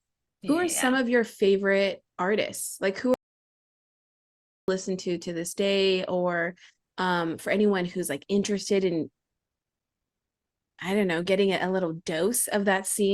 Who are yeah. some of your favorite artists? Like who listen to to this day or um, for anyone who's like interested in I don't know, getting a little dose of that scene,